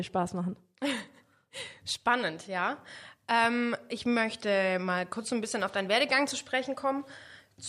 Spaß machen. Spannend, ja. Ähm, ich möchte mal kurz ein bisschen auf deinen Werdegang zu sprechen kommen.